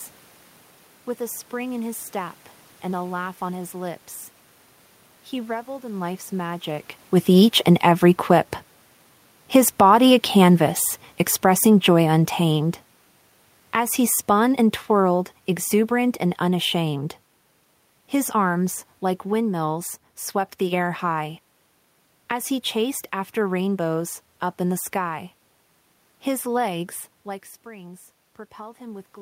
With a spring in his step, and a laugh on his lips. He reveled in life's magic, with each and every quip. His body a canvas, expressing joy untamed. As he spun and twirled, exuberant and unashamed. His arms, like windmills, swept the air high. As he chased after rainbows, up in the sky. His legs, like springs, propelled him with